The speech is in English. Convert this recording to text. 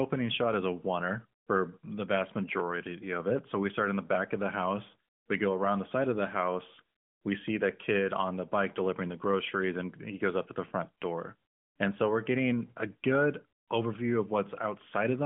opening shot is a oneer for the vast majority of it. So we start in the back of the house, we go around the side of the house, we see that kid on the bike delivering the groceries, and he goes up to the front door and so we're getting a good overview of what's outside of the